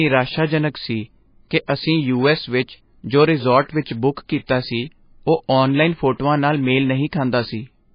ਨਿਰਾਸ਼ਾਜਨਕ ਸੀ ਕਿ ਅਸੀਂ ਯੂ.ਐੱਸ. ਵਿੱਚ ਜੋ ਰਿਜ਼ੋਰਟ ਵਿੱਚ ਬੁੱਕ ਕੀਤਾ ਸੀ ਉਹ ਔਨਲਾਈਨ ਫੋਟੋਆਂ ਨਾਲ ਮੇਲ ਨਹੀਂ ਖਾਂਦਾ ਸੀ।